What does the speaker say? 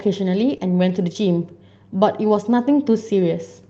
occasionally and went to the gym but it was nothing too serious